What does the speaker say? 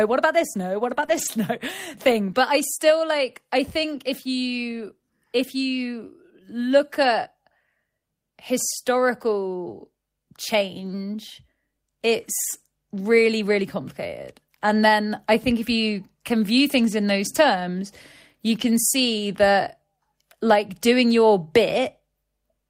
what about this no what about this no thing but i still like i think if you if you look at historical change it's really really complicated and then i think if you can view things in those terms you can see that like doing your bit